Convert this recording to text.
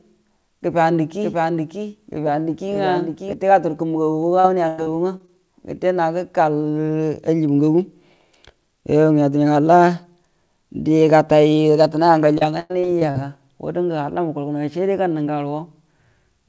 gifiyandə ki – gifiyandə ki nga gəte gaturu kumbu ngagu gawunu yal ngagu nga gəte na gəkal aulubu ngagu yo miya duniya ngə halla di goltai gatunai augalya nga niyijaga fudu ngə halla muku igunauyə shai gau nungara